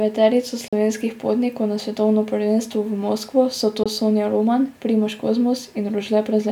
deveterico slovenskih potnikov na svetovno prvenstvo v Moskvo so to Sonja Roman, Primož Kozmus in Rožle Prezelj.